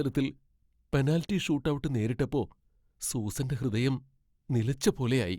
മത്സരത്തിൽ penalty shootout നേരിട്ടപ്പോ സൂസന്റെ ഹൃദയം നിലച്ചപോലെയായി.